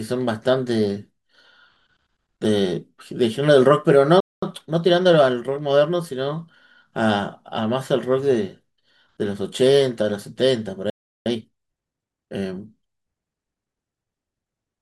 son bastante de, de género del rock, pero no, no tirándolo al rock moderno, sino a, a más al rock de, de los 80 de los 70 por ahí. Eh,